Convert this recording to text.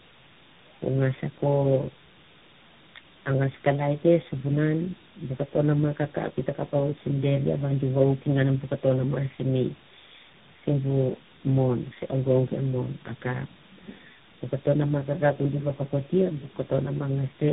sibu mon sibu onge man a kabu karo nama kakau di vakokotie bu poko nama ngas te